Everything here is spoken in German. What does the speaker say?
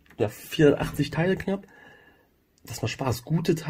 ja, 480 Teile knapp. Das macht Spaß. Gute